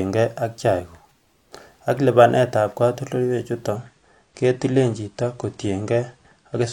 ak chaikuk ak libanetab katoldoleiwe chuton ketilen chito kotieng'ee ak